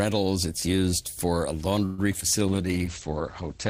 rentals. It's used for a laundry facility, for hotels.